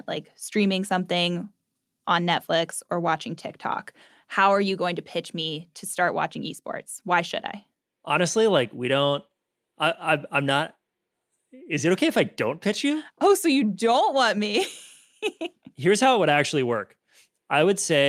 like streaming something on Netflix or watching TikTok. How are you going to pitch me to start watching esports? Why should I? Honestly, like, we don't, I, I I'm not is it okay if I don't pitch you? Oh, so you don't want me? Here's how it would actually work. I would